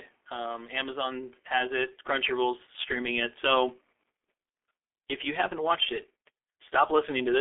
Um, Amazon has it. Crunchyroll's streaming it. So if you haven't watched it, stop listening to